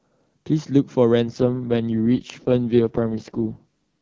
please look for Ransom when you reach Fernvale Primary School